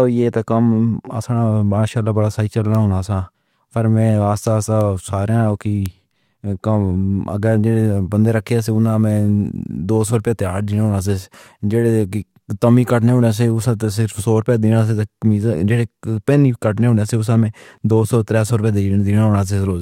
ہوئے تاں کم معاشرہ وڈا سائی چلا گیا۔ فر وچ آہستہ آہستہ سارے ہو کے کم اگر رکھے توں نا، میں دو سو روپے تیار جیون دے سی۔ جیلے دی کٹی توں اوہ صبح سویرے پہنچ نہیں سکدا سی، تاں پن کٹن دے اُتے اُسنوں دوترےسو روپے دے دینا چلو